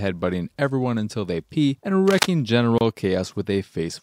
headbutting everyone until they pee, and wrecking general chaos with a face